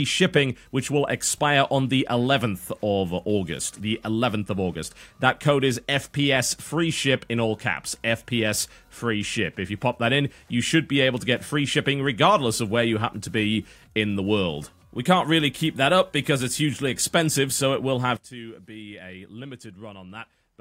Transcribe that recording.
shipping, which will expire on the 11th of August. The 11th of August. That code is FPS free ship in all caps. FPS free ship. If you pop that in, you should be able to get free shipping regardless of where you happen to be in the world. We can't really keep that up because it's hugely expensive, so it will have to be a limited run on that.